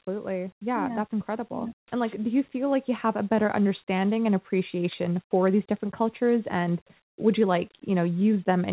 absolutely yeah, yeah. that's incredible yeah. and like do you feel like you have a better understanding and appreciation for these different cultures and would you like you know use them in